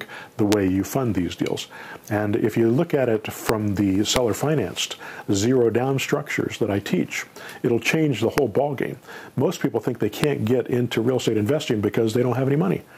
the way you fund these deals. And if you look at it from the seller financed zero down structures that I teach, it'll change the whole ballgame. Most people think they can't get into real estate investing because they don't have any money.